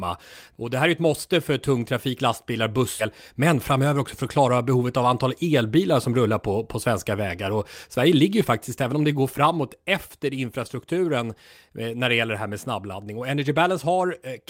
Och det här är ett måste för tung trafik, lastbilar, bussar el, men framöver också för att klara behovet av antal elbilar som rullar på, på svenska vägar. Och Sverige ligger ju faktiskt, även om det går framåt efter infrastrukturen eh, när det gäller det här med snabbladdning. Och Energy Balance har eh,